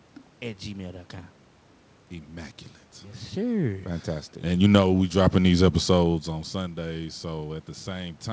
at gmail.com. Immaculate. Yes, sir. Fantastic. And you know, we dropping these episodes on Sundays. So at the same